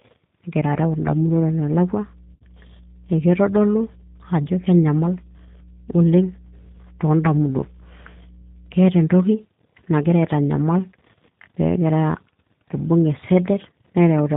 egira areu indamunot enelakwa. Ekitodolu ajo kenyamal oleng' tondamuntot. Keeta entoki nagira aitanyamal pegira aibung' eseder, nereuta